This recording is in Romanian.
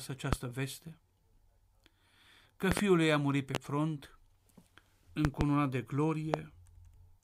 această veste că fiul ei a murit pe front, încununat de glorie,